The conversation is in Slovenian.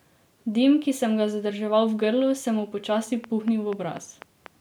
Dim, ki sem ga zadrževal v grlu, sem mu počasi puhnil v obraz.